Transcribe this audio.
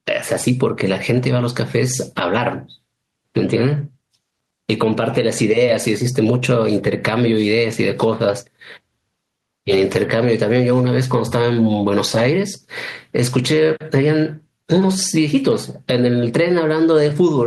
es así porque la gente va a los cafés a hablar, ¿me entiendes? Y comparte las ideas y existe mucho intercambio de ideas y de cosas. Y el intercambio, y también yo una vez cuando estaba en Buenos Aires, escuché, habían unos viejitos en el tren hablando de fútbol.